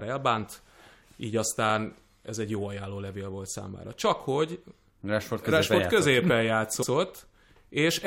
elbánt, így aztán ez egy jó ajánló levél volt számára. Csak hogy Rashford középen, Rashford játszott. középen játszott, és